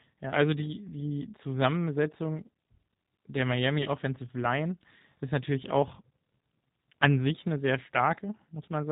Ja, also die, die Zusammensetzung der Miami Offensive Line ist natürlich auch an sich eine sehr starke, muss man